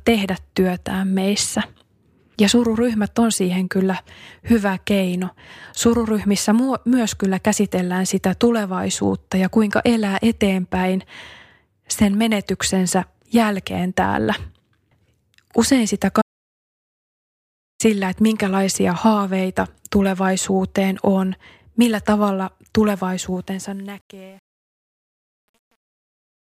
tehdä työtään meissä. Ja sururyhmät on siihen kyllä hyvä keino. Sururyhmissä myös kyllä käsitellään sitä tulevaisuutta ja kuinka elää eteenpäin sen menetyksensä jälkeen täällä. Usein sitä sillä, että minkälaisia haaveita tulevaisuuteen on, millä tavalla tulevaisuutensa näkee, mitä itselleen